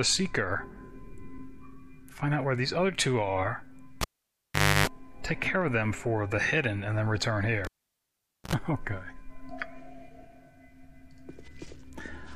Seeker, find out where these other two are, Take care of them for the hidden and then return here. okay.